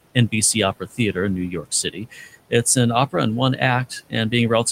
NBC Opera Theater in New York City. It's an opera in one act, and being a relatively